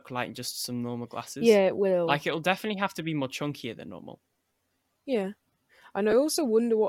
like just some normal glasses. Yeah, it will. Like it'll definitely have to be more chunkier than normal. Yeah. And I also wonder what